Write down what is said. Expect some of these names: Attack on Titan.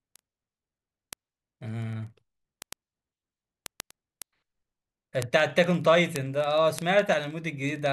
آه. بتاع اتاك اون تايتن ده اه سمعت عن المود الجديد ده